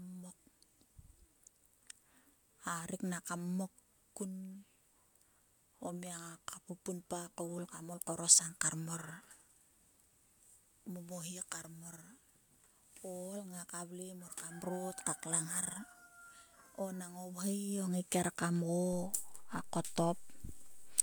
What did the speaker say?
mmok, a rek naka mmokkun, o mia ngaka pupunpa koul kam orosang kar mor. momohi kar mor, o ol ngaka vle kam mrot ka klang ngar. O enang o vhei o. o ngaiker kam go. a kotop